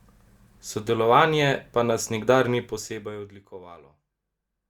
Sodelovanje pa nas nikdar ni posebej odlikovalo.